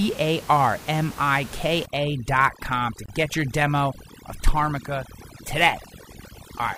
T-A-R-M-I-K-A dot com to get your demo of Tarmika today. All right,